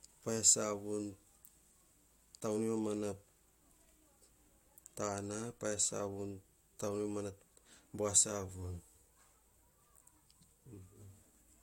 taunima mana buak